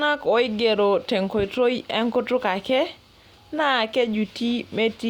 oigeroki tenkoitoi enkutuk ake naa kejuti metii